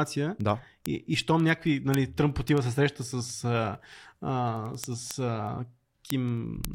дипломация. Да. И, и щом някакви, нали, Тръмп отива се среща с, а, а, с а, Ким